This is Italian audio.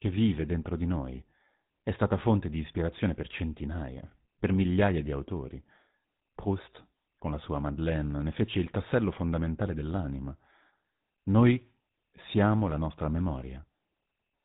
che vive dentro di noi, è stata fonte di ispirazione per centinaia, per migliaia di autori. Proust, con la sua Madeleine, ne fece il tassello fondamentale dell'anima. Noi siamo la nostra memoria.